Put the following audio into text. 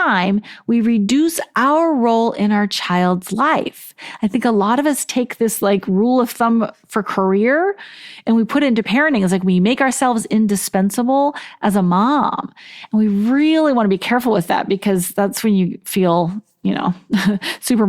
time, we reduce our role in our child's life. I think a lot of us take this like rule of thumb for career and we put it into parenting. It's like we make ourselves indispensable as a mom. And we really want to be careful with that because that's when you feel you know, super